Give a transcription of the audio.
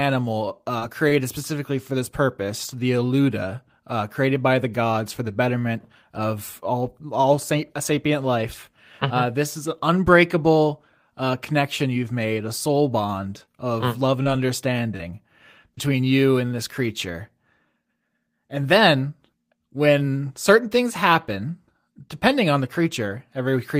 animal uh, created specifically for this purpose, the Eluda, uh, created by the gods for the betterment of all all sa- sapient life, uh, mm-hmm. this is an unbreakable uh, connection you've made, a soul bond of mm. love and understanding between you and this creature. And then, when certain things happen, depending on the creature, every